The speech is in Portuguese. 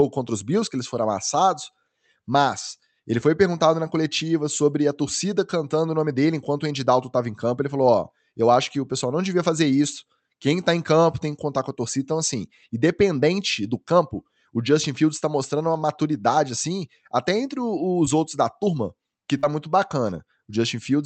contra os Bills, que eles foram amassados, mas ele foi perguntado na coletiva sobre a torcida cantando o nome dele enquanto o Andy Dalton estava em campo. Ele falou: Ó, oh, eu acho que o pessoal não devia fazer isso. Quem está em campo tem que contar com a torcida. Então, assim, independente do campo, o Justin Fields está mostrando uma maturidade, assim, até entre os outros da turma, que está muito bacana. O Justin Fields,